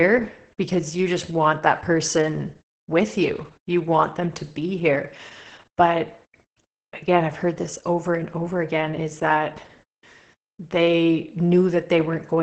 because you just want that person with you. You want them to be here. But again, I've heard this over and over again is that they knew that they weren't going